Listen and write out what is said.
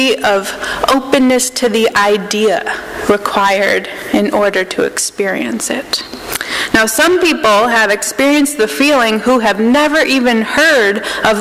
of openness to the idea required in order to experience it. Now, some people have experienced the feeling who have never even heard of